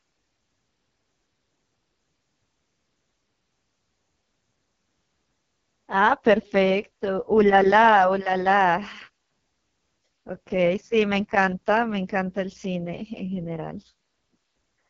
ah, perfecto, ulala, ulala. Ok, sí, me encanta, me encanta el cine en general.